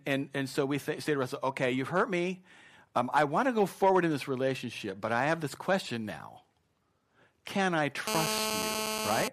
and, and so we th- say to ourselves, okay, you've hurt me um, I want to go forward in this relationship, but I have this question now. Can I trust you? Right?